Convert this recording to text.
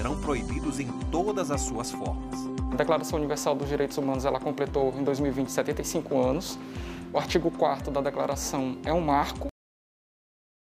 serão proibidos em todas as suas formas. A Declaração Universal dos Direitos Humanos ela completou em 2020 75 anos. O artigo 4 da declaração é um marco proíbe